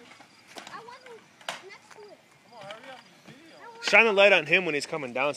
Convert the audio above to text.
Shine the light on him when he's coming down so